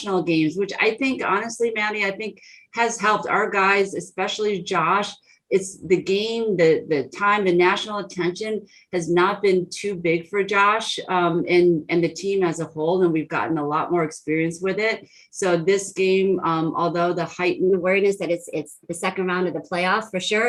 games which i think honestly Maddy, i think has helped our guys especially josh it's the game, the the time, the national attention has not been too big for Josh um, and and the team as a whole, and we've gotten a lot more experience with it. So this game, um, although the heightened awareness that it's it's the second round of the playoffs for sure,